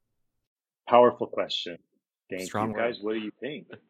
Powerful question. Thank Strong you. Words. Guys, what do think?